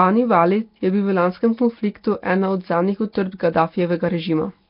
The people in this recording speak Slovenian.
Bani Valid je bil v lanskem konfliktu ena od zadnjih utrdb Gadafijevega režima.